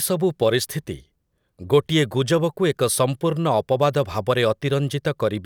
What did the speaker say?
ଏହିସବୁ ପରିସ୍ଥିତି, ଗୋଟିଏ ଗୁଜବକୁ ଏକ ସମ୍ପୂର୍ଣ୍ଣ ଅପବାଦ ଭାବରେ ଅତିରଞ୍ଜିତ କରିବାରେ